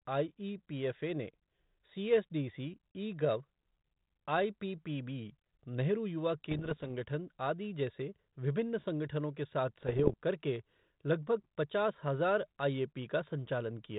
IEPFA ने CSDC e gov, IPPB, Nehru Yuva Kendra Sangathan आदि जैसे विभिन्न संगठनों के साथ सहयोग करके लगभग पचास हजार आईएपी का संचालन किया